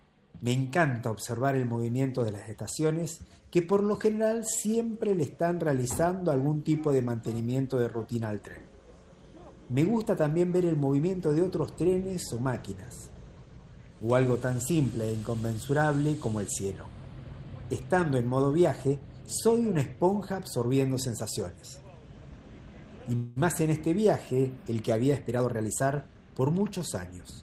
Me encanta observar el movimiento de las estaciones que por lo general siempre le están realizando algún tipo de mantenimiento de rutina al tren. Me gusta también ver el movimiento de otros trenes o máquinas, o algo tan simple e inconmensurable como el cielo estando en modo viaje, soy una esponja absorbiendo sensaciones. Y más en este viaje, el que había esperado realizar por muchos años.